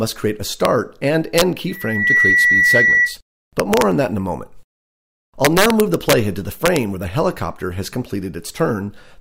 must create a start and end keyframe to create speed segments. But more on that in a moment. I'll now move the playhead to the frame where the helicopter has completed its turn,